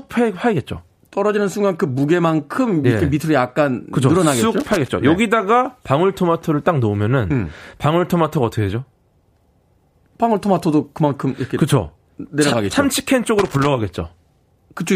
파이겠죠. 떨어지는 순간 그 무게만큼 네. 밑, 으로 약간 그죠. 늘어나겠죠. 쑥 파겠죠. 네. 여기다가 방울토마토를 딱 넣으면은 음. 방울토마토가 어떻게 되죠? 방울토마토도 그만큼 이렇게 그쵸. 내려가겠죠. 참, 치캔 쪽으로 굴러가겠죠. 그쪽이